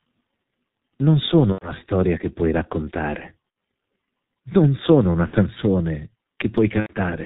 non sono storia che puoi raccontare, non sono una canzone che puoi cantare,